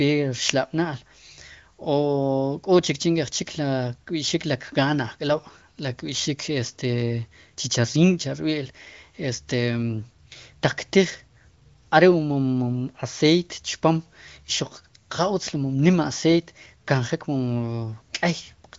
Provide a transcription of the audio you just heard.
wu rxna'b'na'l o k'chikchi' nkéj chik ri kgaan ajk'lob' ri kb'ixik ri chicharin cha' kb'il taq ktij are'wu mom aciete chpom qa utz mom nim aceite kkanjik mom k'ey puw